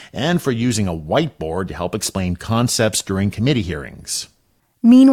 and for using a whiteboard to help explain concepts during committee hearings.